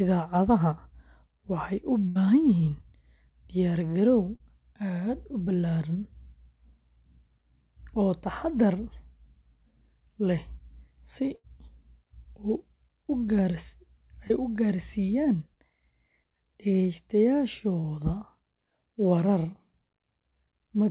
idhacadaha waxee ubahan yihin diyar garo aad u balaran oo taxadar leh si ee u garsiyan dagesta warar